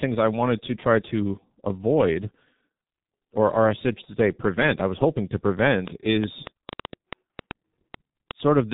things I wanted to try to avoid, or, or I should say prevent, I was hoping to prevent, is sort of